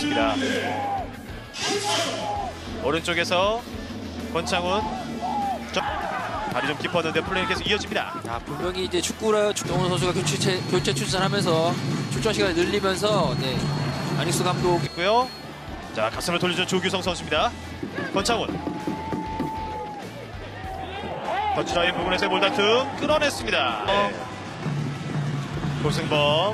있습니다. 오른쪽에서 권창훈 점, 발이 좀 깊었는데 플레이 계속 이어집니다. 아, 분명히 이제 축구라 정훈 선수가 교체, 교체 출전하면서 출전 시간을 늘리면서 네, 안익수 감독 있고요. 자 가슴을 돌리죠 조규성 선수입니다. 권창훈 터치라인 부분에서의 몰다툼 끌어냈습니다. 네. 고승범